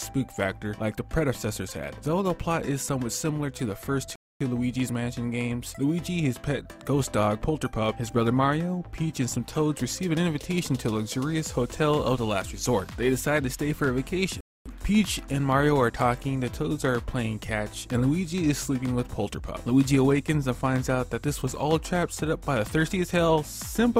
spook factor like the predecessors had. Though the plot is somewhat similar to the first two Luigi's Mansion games, Luigi, his pet ghost dog Polterpup, his brother Mario, Peach, and some toads receive an invitation to look luxurious hotel of the last resort. They decide to stay for a vacation. Peach and Mario are talking, the Toads are playing catch, and Luigi is sleeping with Polterpup. Luigi awakens and finds out that this was all a trap set up by the thirsty as hell simp